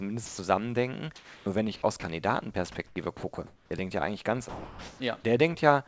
zumindest zusammendenken. Nur wenn ich aus Kandidatenperspektive gucke, der denkt ja eigentlich ganz Ja. Der denkt ja,